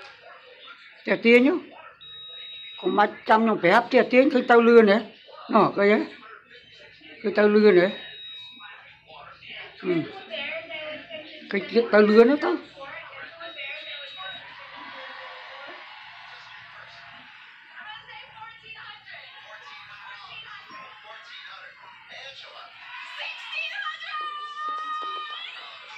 tiệt tiên nhá còn mắt trăm nó phải hấp tiệt tiên khi tao lươn đấy nó cái ấy khi tao lươn đấy ừ. cái tao lươn nó tao